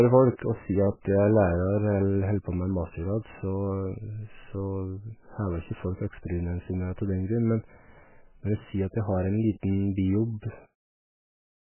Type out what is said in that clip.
andre folk og sier at jeg er lærer eller holder på med en mastergrad, så så hever ikke folk augsbrynan sine ta den grunn, men når jeg sier at jeg har en liten bijobb